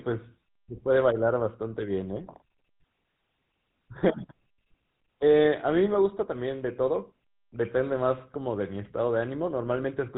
pues se puede bailar bastante bien, ¿eh? Eh, a mí me gusta también de todo. Depende más como de mi estado de ánimo. Normalmente